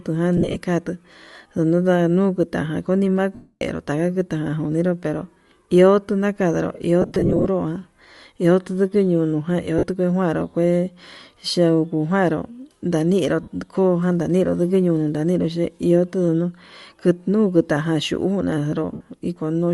ndukujan ne'e katuu, nduju na'a kuta ján koni makun ndenro taján kuderó nderó iho tuu nakandaro iho teñunru ján iho tuni nuño'o jén tuñii kuanru kue chauku njuanrú ndaninro koján naninro ndikii, ño'on ñaninro xhe iho nuu ninu kutaján xhiuu unanro iko nuu